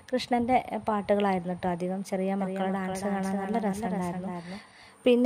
കൃഷ്ണൻ്റെ പാട്ടുകളായിരുന്നു കേട്ടോ അധികം ചെറിയ മക്കളുടെ ഡാൻസ് കാണാൻ നല്ല രസമുണ്ടായിരുന്നു പിന്നെ